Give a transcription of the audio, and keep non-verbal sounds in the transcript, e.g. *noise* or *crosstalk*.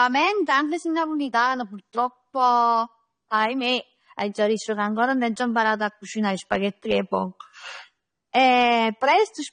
sicurament anche se è napulitan, purtroppo, ahimè aggia dicere ca ancor nun m'aggia imparat 'a cucinà 'e spavett cu 'e vongol. *hesitation* Presto